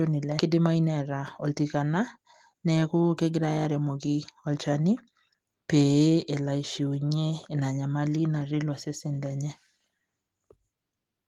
lenye, kidimayu neeta oltikana, neeku kegirai aremoki olchani, pee elo aishiunye ina nyamali natii ilo sesen lenye.